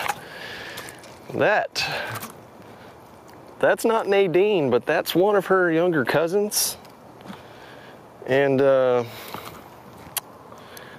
That. That's not Nadine, but that's one of her younger cousins. And uh,